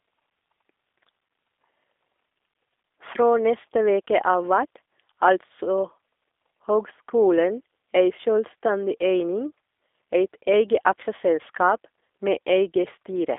Frå neste veke av vert altså høgskulen ei sjølvstendig eining, eit eige aksjeselskap med eige styre.